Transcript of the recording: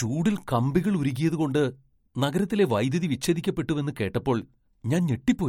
ചൂടിൽ കമ്പികൾ ഉരുകിയതുകൊണ്ട് നഗരത്തിലെ വൈദ്യുതി വിച്ഛേദിക്കപ്പെട്ടുവെന്ന് കേട്ടപ്പോൾ ഞാൻ ഞെട്ടിപ്പോയി!